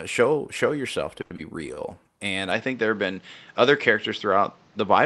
show show yourself to be real." And I think there have been other characters throughout the Bible